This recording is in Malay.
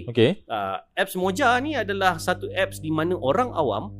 Okay. Uh, apps Moja ni adalah satu apps di mana orang awam